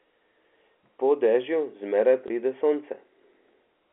Po dežju zmeraj pride sonce.